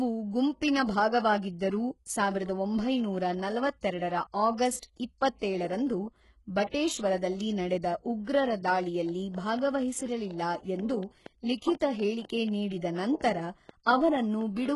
ಗುಂಪಿನ ಭಾಗವಾಗಿದ್ದರೂ ಸಾವಿರದ ಒಂಬೈನೂರ ನಲವತ್ತೆರಡರ ಆಗಸ್ಟ್ ಎಪ್ಪತ್ತೇಳರಂದು ಬಟೇಶ್ವರದಲ್ಲಿ ನಡೆದ ಉಗ್ರರ ದಾಳಿಯಲ್ಲಿ ಭಾಗವಹಿಸಿರಲಿಲ್ಲ ಎಂದು ಲಿಖಿತ ಹೇಳಿಕೆ ನೀಡಿದ ನಂತರ ಅವರನ್ನು